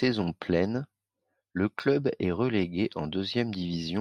saison pleine, le club est relégué en deuxième division